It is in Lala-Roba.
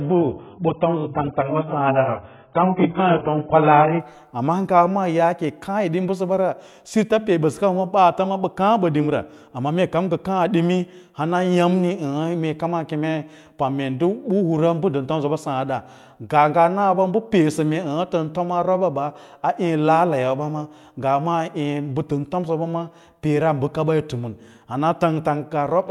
mbə ɓa tomsə tang tang ba saadda rau ram kiyi kaa yi rom kwalaari amma mawa maa yaake yi kaa yi dim bəsəsa, sita pee bəsəkəta ɓaata ma ɓa kaa bə dimra amma mee kam ka kas admini hanan yamni pam mee an nai pam mee ndə hura sa’adda kaa nga nanaso ɓa bə peesə mee áá tan tomaa robə ɓa a ee lalayawa ma ngawa mai ee bə tən tomsa ɓa kuma peera bəkaba ti timmun hon a tang tang ka ka roba